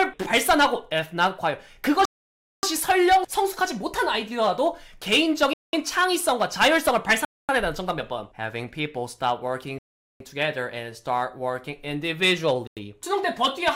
발산하고 if not q u i e 그것이 설령 성숙하지 못한 아이디어라도 개인적인 창의성과 자율성을 발산해야 는다 정답 몇 번? having people stop working together and start working individually 수능 때 버티기